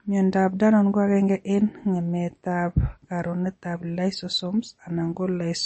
Miondop danon ko agenge eng' ng'emetab konoretab lysosomes anan ko